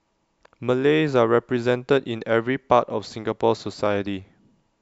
Malays are represented in every part of Singapore society